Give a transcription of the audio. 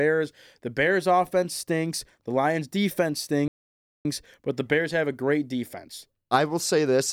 Bears. The Bears offense stinks, the Lions defense stinks, but the Bears have a great defense. I will say this: